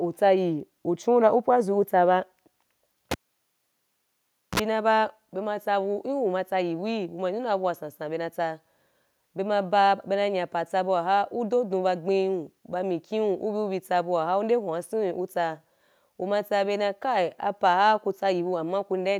utsahi u duu ra upwazu utsa ba, Chinaba be matsa bu, u’uma tsɛhi bu’e, uma yi nu dan abu wasan san be natsa, be ma ba, be naa nya pa tsabu aha, ndo don ba gbe’e ba mikhi’u, ubi ubi tsabu waha, nde hulch se yo utsa. Uma tsa be dan pa’a ku tsayi bu ama ku nde’